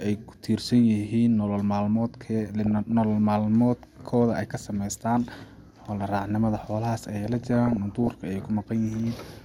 ay ku tiir san yihiin ,nolo maalmood kooda ,nolol maalmood kooda ay ka samestaan ,xoola raac nimada ,xoola haas ayeey la jiraan ,duurka ayeey ku maqan yihiin